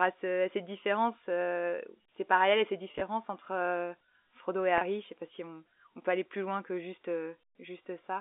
à, ces différences ces parallèles et ces différences entre Frodo et Harry je sais pas si on, on peut aller plus loin que juste juste ça